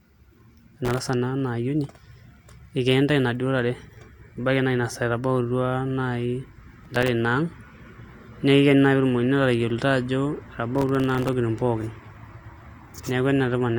ena tasat naa o ena ayioni, kenitai inaduo tare ebaiki naa ina saa etabautua naa ntare ang' neeku kikene naa pee eyiolouni enaa ketabautua ntokitin pookin, neeku enetipat